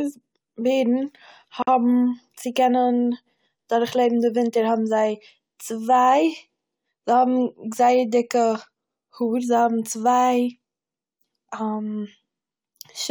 בער'ן האבן... צו קענען דורכלעבן די ווינטער האבן זיי צוויי.... זיי האבן זייער דיקע האר, זיי האבן צוויי